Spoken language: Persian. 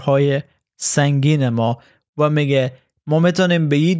کارهای سنگین ما و میگه ما میتونیم به این